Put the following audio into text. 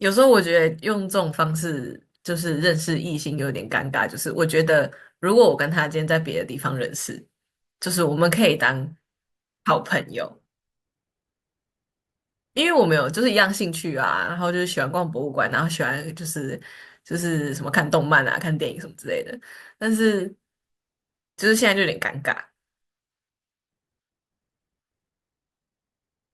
有时候我觉得用这种方式就是认识异性有点尴尬，就是我觉得如果我跟他今天在别的地方认识，就是我们可以当好朋友，因为我们有就是一样兴趣啊，然后就是喜欢逛博物馆，然后喜欢就是就是什么看动漫啊、看电影什么之类的，但是就是现在就有点尴尬